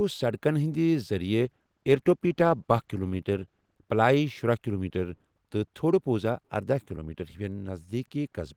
سڑکن ہٕنٛدِ ذٔریع اِرٹوٗپیٹا باہ کِلومیٖٹر، پلایہ شُراہ کِلومیٖٹر، تہٕ تھوڈوٗپوٗزا ارداہ کِلومیٖٹر ہِوٮ۪ن نذدیٖکی قصبن